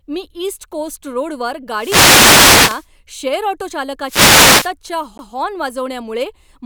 मी east coast रोडवर गाडी चालवत असताना शेअर ऑटो चालकाच्या सततच्या हॉर्न वाजवण्यामुळे